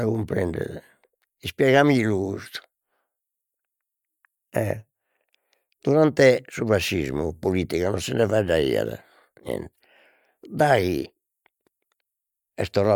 cumprendet, spiegamilu custu e durante su fascismu politica non si nde faeddaiat, niente, daghi est torrada